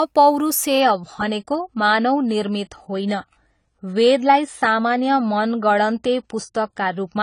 अपौरुषेय भनेको मानव निर्मित होइन, वेदलाई सामान्य मनगढन्ते पुस्तकका रूपमा